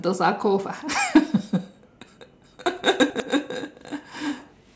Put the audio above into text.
Sentosa cove ah